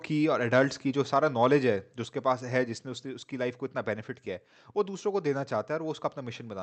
की और एडल्ट्स की जो सारा नॉलेज है जो उसके पास है जिसने उसने उसकी लाइफ को इतना बेनिफिट किया है वो दूसरों को देना चाहता है और वो उसका अपना मिशन बनाना